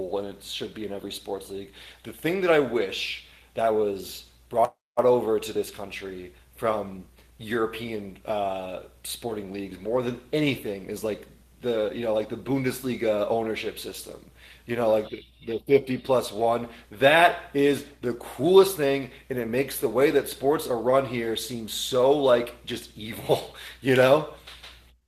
cool and it should be in every sports league. The thing that I wish that was brought brought over to this country from European uh, sporting leagues more than anything is like the you know like the Bundesliga ownership system. You know, like the, the 50 plus one. That is the coolest thing, and it makes the way that sports are run here seem so like just evil. You know?